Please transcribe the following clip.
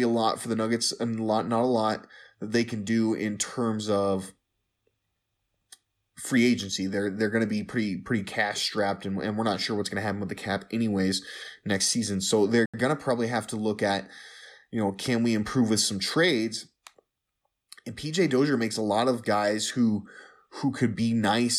be a lot for the Nuggets and a lot, not a lot that they can do in terms of free agency. They're they're going to be pretty pretty cash strapped, and, and we're not sure what's going to happen with the cap anyways next season. So they're going to probably have to look at, you know, can we improve with some trades? And PJ Dozier makes a lot of guys who who could be nice